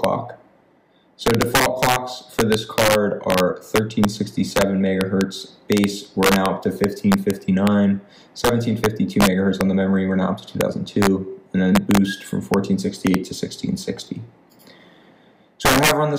clock. So default clocks for this card are 1367 megahertz base. We're now up to 1559, 1752 megahertz on the memory. We're now up to 2002 and then boost from 1468 to 1660. So I have run this